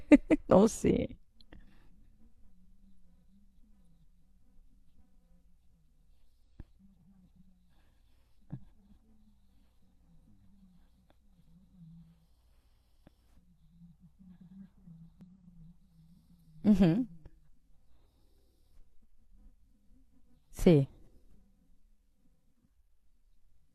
No sí Ujú, Sí.